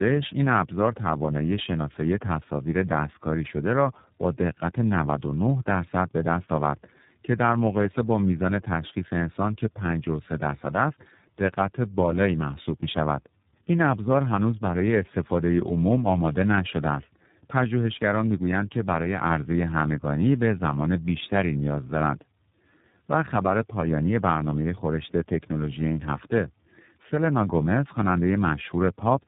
این ابزار توانایی شناسایی تصاویر دستکاری شده را با دقت 99 درصد به دست آورد که در مقایسه با میزان تشخیص انسان که 53 درصد است دقت بالایی محسوب می شود. این ابزار هنوز برای استفاده عموم آماده نشده است. پژوهشگران میگویند که برای عرضه همگانی به زمان بیشتری نیاز دارند. و خبر پایانی برنامه خورشت تکنولوژی این هفته سلنا گومز خواننده مشهور پاپ